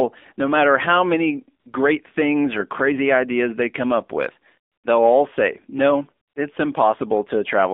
no matter how many great things or crazy ideas they come up with, they'll all say, no, it's impossible to travel